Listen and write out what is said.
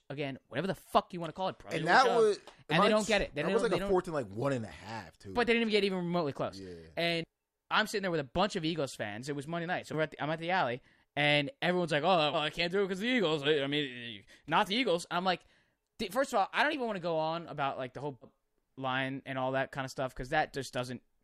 again, whatever the fuck you want to call it. Probably and that was, and they don't get it. They that was like a fourth and like one and a half too. But they didn't even get even remotely close. Yeah. And I'm sitting there with a bunch of Eagles fans. It was Monday night, so at the, I'm at the alley, and everyone's like, "Oh, I can't do it because the Eagles." I mean, not the Eagles. I'm like, first of all, I don't even want to go on about like the whole line and all that kind of stuff because that just doesn't